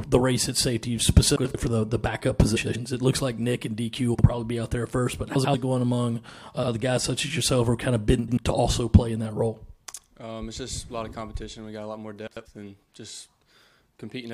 the race at safety, specifically for the, the backup positions? It looks like Nick and DQ will probably be out there first, but how's it going among uh, the guys such as yourself who are kind of bidden to also play in that role? Um, it's just a lot of competition. We got a lot more depth and just competing